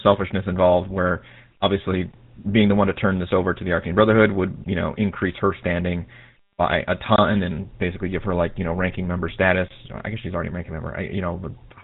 selfishness involved where obviously being the one to turn this over to the Arcane Brotherhood would, you know, increase her standing by a ton and basically give her like, you know, ranking member status. I guess she's already ranking member, I, you know, but